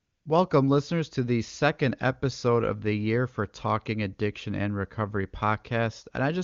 Welcome, listeners, to the second episode of the year for Talking Addiction and Recovery podcast. And I just